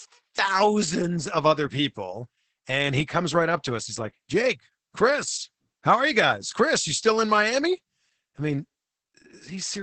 thousands of other people. And he comes right up to us. He's like, Jake, Chris, how are you guys? Chris, you still in Miami? I mean, he's